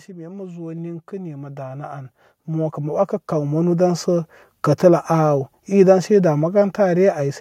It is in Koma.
təsimi ən mə zo ninkə ni mə danə an mokə mə ávəkə kaw manu daŋsə kətələ a aw i daŋsə i da makarantare ay